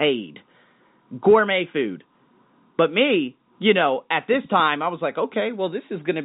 paid, gourmet food. But me, you know, at this time I was like, okay, well this is going to